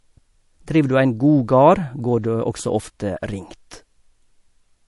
Driv du ein god gard, går det også ofte ringt.